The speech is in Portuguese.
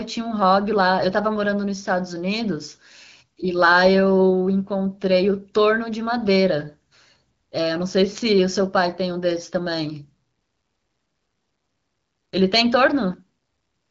eu tinha um hobby lá. Eu tava morando nos Estados Unidos e lá eu encontrei o torno de madeira. É, eu não sei se o seu pai tem um desse também. Ele tem torno?